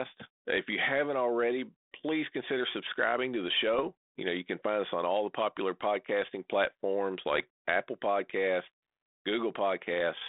If you haven't already, please consider subscribing to the show. You know, you can find us on all the popular podcasting platforms like Apple Podcast, Google Podcasts,